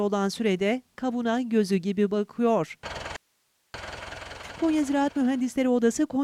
olan sürede kavuna gözü gibi bakıyor. Konya Ziraat Mühendisleri Odası Konya